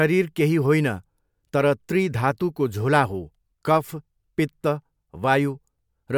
शरीर केही होइन तर त्रि धानुको झोला हो कफ, पित्त, वायु र